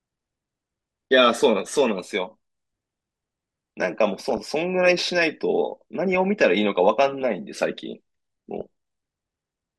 いやー、そうなん、そうなんですよ。なんかもうそ、そんぐらいしないと、何を見たらいいのかわかんないんで、最近。も